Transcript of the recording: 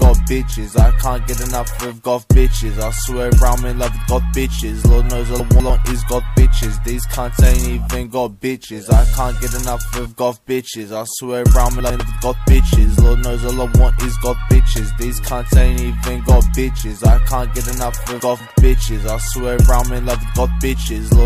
goth bitches. I can't get enough of goth bitches. I swear I'm in love with goth bitches. Lord knows all I want is goth bitches. These cunts ain't even goth bitches. I can't get enough of goth bitches. I swear I'm in love with goth bitches. Lord knows all I want is goth bitches. These cunts ain't even goth bitches. I can't get enough of goth bitches. I swear I'm in love with goth bitches. Lord